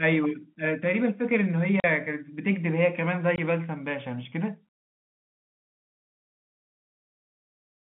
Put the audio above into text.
ايوه انا تقريبا فاكر ان هي كانت بتكذب هي كمان زي بلسم باشا مش